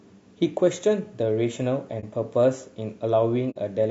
he questioned the rationale and purpose in allowing a deliberate